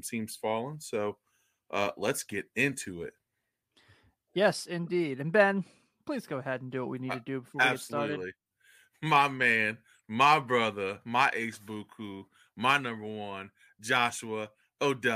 teams falling. So uh, let's get into it. Yes, indeed. And Ben, please go ahead and do what we need to do before Absolutely. we get started. My man, my brother, my ace buku, my number one, Joshua